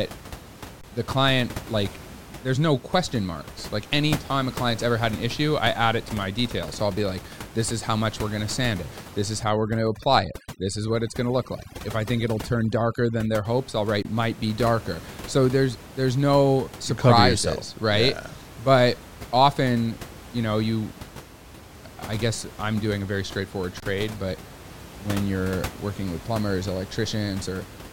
the client like there's no question marks. Like any time a client's ever had an issue, I add it to my details. So I'll be like, this is how much we're going to sand it. This is how we're going to apply it. This is what it's going to look like. If I think it'll turn darker than their hopes, I'll write might be darker. So there's there's no surprises, right? Yeah. But often, you know, you I guess I'm doing a very straightforward trade, but when you're working with plumbers, electricians or